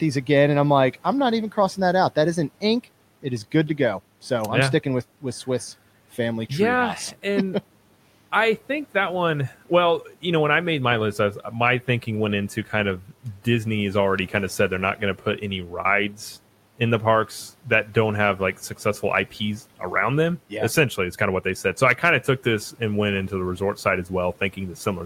these again. And I'm like, I'm not even crossing that out. That is an ink. It is good to go. So I'm yeah. sticking with, with Swiss Family Tree. Yeah. and I think that one, well, you know, when I made my list, was, my thinking went into kind of Disney has already kind of said they're not going to put any rides in the parks that don't have like successful IPs around them. Yeah. Essentially, it's kind of what they said. So I kind of took this and went into the resort side as well, thinking the similar